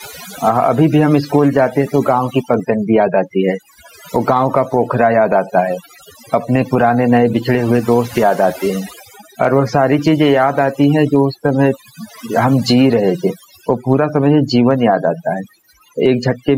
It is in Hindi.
अ- अभी भी हम स्कूल जाते हैं तो गांव की पगडंडी याद आती है वो गांव का पोखरा याद आता है अपने पुराने नए बिछड़े हुए दोस्त याद आते हैं और वो सारी चीजें याद आती हैं जो उस समय हम जी रहे थे वो पूरा समझिए जीवन याद आता है एक झटके